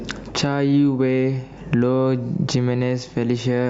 Chai Yee Wei Low Jimenez Felicia